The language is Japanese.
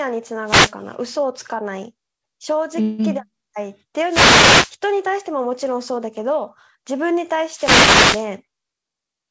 ィアにつながるかな嘘をつかない正直でありたいっていうのは、うん、人に対してももちろんそうだけど自分に対してもそうで